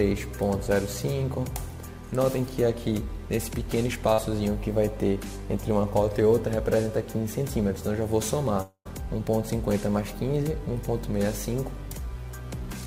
3.05. Notem que aqui, nesse pequeno espaçozinho que vai ter entre uma cota e outra, representa 15 centímetros. Então, já vou somar 1.50 mais 15, 1.65.